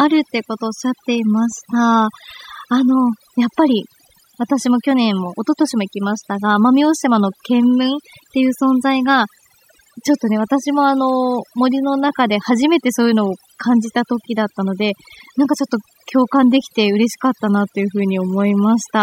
あるってことをおっしゃっていましたあのやっぱり私も去年も一昨年も行きましたが奄美大島の県民っていう存在がちょっとね私もあの森の中で初めてそういうのを感じた時だったのでなんかちょっと共感できて嬉しかったなというふうに思いました